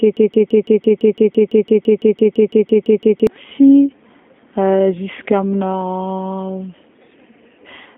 aroahetsy ziska ˂hesitation˃